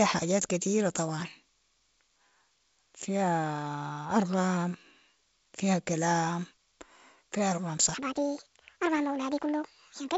حاجات كتيرة طبعا، فيها ارقام، فيها كلام، فيها ارقام صحباتي، ارقام اولادي كلو، عشان كدي